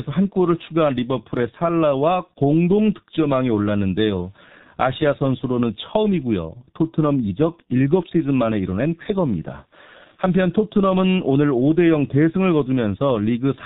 한 골을 추가한 리버풀의 살라와 공동 득점왕이 올랐는데요. 아시아 선수로는 처음이고요. 토트넘 이적 7시즌 만에 이뤄낸 쾌거입니다. 한편 토트넘은 오늘 5대0 대승을 거두면서 리그